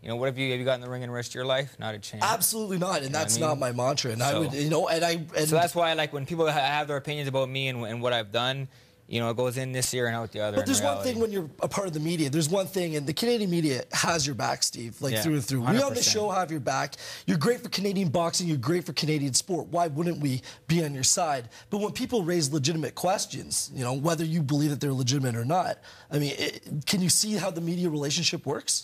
You know, what have you have you gotten the ring and risked your life? Not a chance. Absolutely not, and you that's I mean? not my mantra. And so, I would, you know, and I. And so that's why, like, when people have their opinions about me and, and what I've done, you know, it goes in this year and out the other. But there's one thing when you're a part of the media. There's one thing, and the Canadian media has your back, Steve, like yeah, through and through. 100%. We on the show have your back. You're great for Canadian boxing. You're great for Canadian sport. Why wouldn't we be on your side? But when people raise legitimate questions, you know, whether you believe that they're legitimate or not, I mean, it, can you see how the media relationship works?